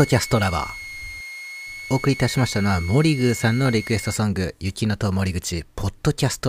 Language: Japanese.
キャストラバー。お送りいたしましたのは、モリグーさんのリクエストソング、雪のと森口、ポッドキャスト